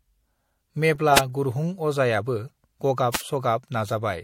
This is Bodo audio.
मेब्ला गुरहं अजायाबो गगाब सगाब नाजाबाय